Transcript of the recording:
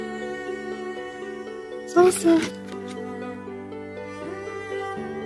there. Also,